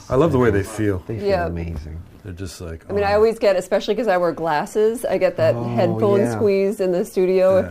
I love the way they feel. They feel amazing. They're just like. Oh. I mean, I oh. always get, especially because I wear glasses, I get that oh, headphone yeah. squeeze in the studio yeah. if